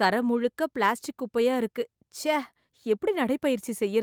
கர முழுக்க பிளாஸ்ட்டிக் குப்பையா இருக்கு.ச்ச எப்படி நடைப்பயிற்சி செய்யறது